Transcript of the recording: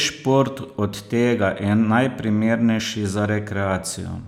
šport od tega je najprimernejši za rekreacijo?